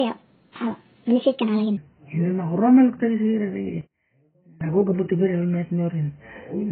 a miniset ka nalaxin ine a a xeron ma lok taxisit arixe nago ga buk tibe rawimen orin